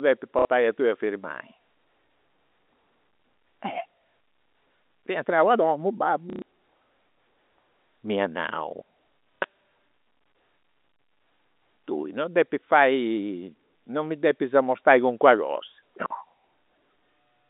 depit portai a tui a firmai. Rientrau a domu babbu m'iat nau, ma tui non depis fai, non mi depis amostai calincuna cosa. No,